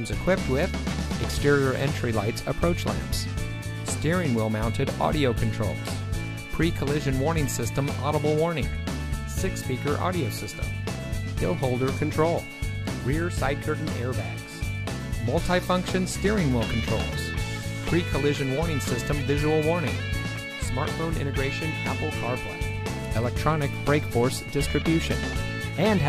equipped with exterior entry lights approach lamps, steering wheel mounted audio controls, pre-collision warning system audible warning, six speaker audio system, hill holder control, rear side curtain airbags, multifunction steering wheel controls, pre-collision warning system visual warning, smartphone integration Apple CarPlay, electronic brake force distribution, and